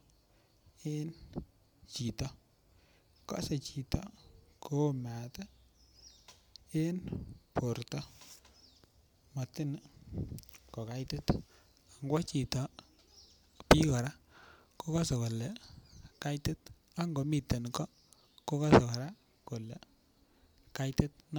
en chito, kase chito koo maat en porto matiny ko kaitit. Ngowa chito pii kor a ko kase kole kaitit angot ngomitrn ko, ko ksse kora kole kaitit.